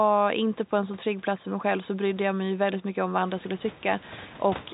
inte på en så trygg plats som mig själv så brydde jag mig väldigt mycket om vad andra skulle tycka. Och